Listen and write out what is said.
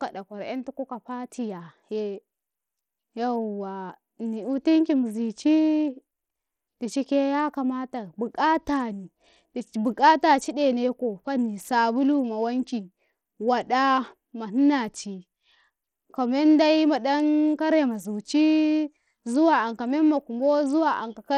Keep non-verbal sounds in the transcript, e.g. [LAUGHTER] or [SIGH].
ka ɗakwaro 'yan tuku ka fatiya [HESITATION] yawwa ini eutinki mizici dicike ya kamata buqatani die buqataci ɗeneko fanni sabulu ma wanki waɗa mahinna cika mendai maɗan kare ma zuci zuwa anka memma kumo zuwa anka